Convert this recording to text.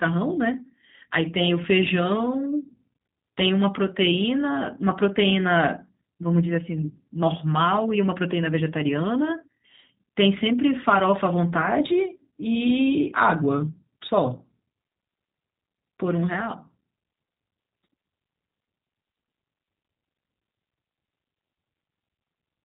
macarrão, né? Aí tem o feijão, tem uma proteína, uma proteína, vamos dizer assim, normal e uma proteína vegetariana. Tem sempre farofa à vontade e água, só. Por um real?